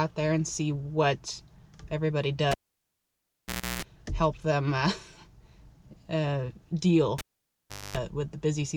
out there and see what everybody does help them uh, uh, deal the with the busy